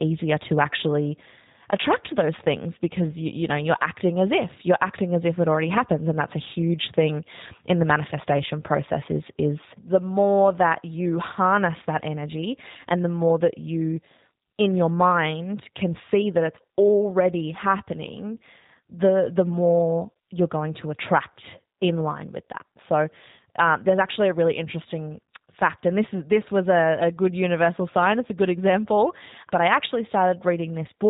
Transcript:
easier to actually attract those things because you you know you're acting as if you're acting as if it already happens and that's a huge thing in the manifestation process is is the more that you harness that energy and the more that you in your mind can see that it's already happening, the the more you're going to attract in line with that. So um, there's actually a really interesting fact, and this is this was a, a good universal sign. It's a good example, but I actually started reading this